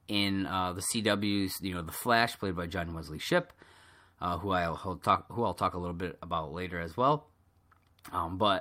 in uh, the CW's, you know, the Flash, played by John Wesley Shipp, uh, who I'll talk, who I'll talk a little bit about later as well. Um, but